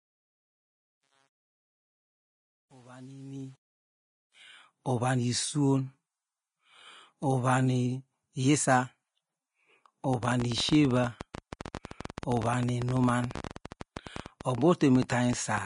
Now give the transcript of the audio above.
isay uva ni ini uvan ni iswon uva nu iyisa uva ni ishieva uva ni inuman ovu otemu itany isay